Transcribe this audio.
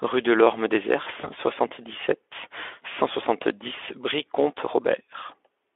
Rue de l'Orme des Herses, soixante-dix-sept, cent soixante-dix Brie-Comte-Robert